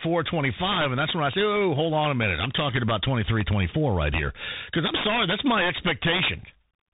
25 and that's when i say oh hold on a minute i'm talking about 23 24 right here because i'm sorry that's my expectation